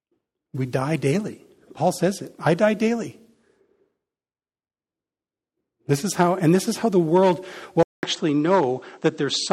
We die daily. Paul says it. I die daily. This is how, and this is how the world will actually know that there's